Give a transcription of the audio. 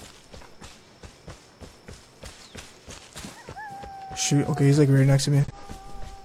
Shoot, okay, he's like right next to me.